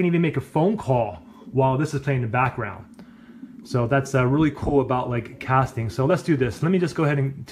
even make a phone call while this is playing in the background. So that's uh, really cool about like casting. So let's do this. Let me just go ahead and